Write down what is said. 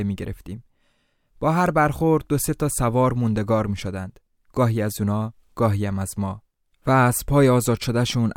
می گرفتیم. با هر برخورد دو سه تا سوار موندگار می شدند. گاهی از اونا گاهی هم از ما. و از پای آزاد شدهشون